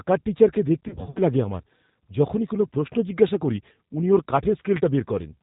আঁকার টিচারকে দেখতে ভয় লাগে আমার। যখনই কোন প্রশ্ন জিজ্ঞাসা করি, উনি ওঁর কাঠের স্কেলটা বের করেন।